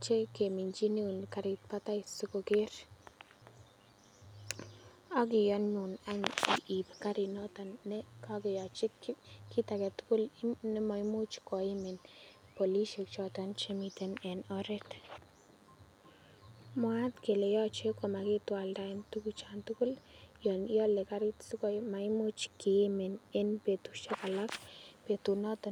kiminchineun karit batai sikoker ak kiyonun anyun ib karinoto ne kokeyochi kit age tugul nemaimuch koimin polisiek chotet chemiten en oret. Mwaat kele yoche komakitwaldaen tuguchoto tugul yon iale karit sikomaimuch kiimin en betushek alak. Betunoton